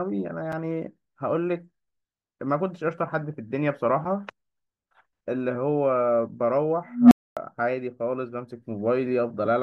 ثانوي انا يعني هقول لك ما كنتش اشطر حد في الدنيا بصراحه اللي هو بروح آه، عادي خالص بمسك موبايلي افضل